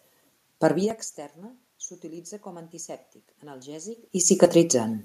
Per via externa s'utilitza com antisèptic, analgèsic i cicatritzant.